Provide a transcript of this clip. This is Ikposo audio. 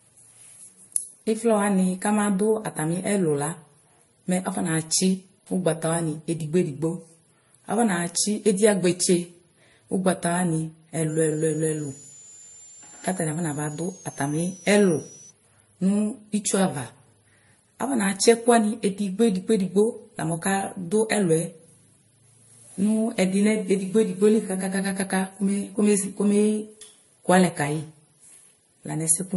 Ɩvlɔ wanɩ kamadʋ atamɩ ɛlʋ la mɛ afɔ natsi ʋgbata wanɩ edigbo nʋ edigbo afɔ natsi edihagbetse ʋgbata wanɩ ɛlʋ ɛlʋ ɛlʋ ɛlʋ kʋ atanɩ afɔna ba dʋ atamɩ ɛlʋ nʋ itsuava akɔ naɣa tsi ɛkʋ wanɩ edigbo edigbo edigbo lamɛ ɔkadʋ ɛlʋɛ nʋ ɛdi lɛ edigbo edigbo li ka ka ka kome kome kʋalɛ kayɩ lanʋ ɛsɛ kʋ